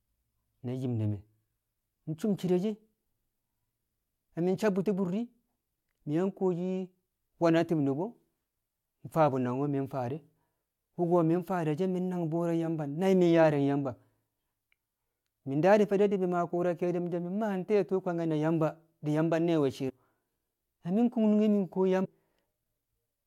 na nyim ne̱ me̱ cum cire̱ she̱ na mi̱ sabbu̱ti̱ bur di̱ mi̱ yang kuwoshi nwe̱na ti̱b nu̱bu̱ mfaa bu̱ nangwu̱ mi̱ faa de̱ wuko mi̱ faa de̱ she̱ mi̱ nangbu̱u̱r re̱ Yamba na mi̱ yaari̱ng Yamba, mi̱ daa di̱ fe̱de̱ di̱ mi̱ maa ku̱u̱ra ke̱e̱di̱ mi̱ so̱ me̱ mmaa te̱e̱ tu̱u̱ kwange̱ na Yamba di̱ Yamba nne̱e̱ we̱ shi̱i̱r mi̱ kun nunge mi̱ kuwo Yamba